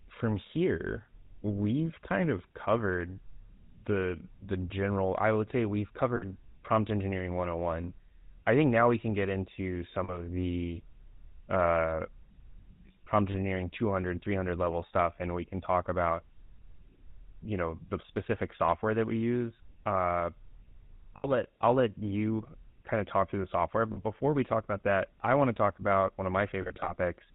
from here, we've kind of covered the the general I would say we've covered prompt engineering 101. I think now we can get into some of the uh, prompt engineering 200, 300 level stuff and we can talk about you know the specific software that we use. Uh, I'll let I'll let you kind of talk through the software, but before we talk about that, I want to talk about one of my favorite topics,